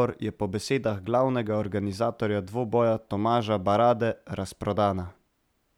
je po besedah glavnega organizatorja dvoboja Tomaža Barade razprodana.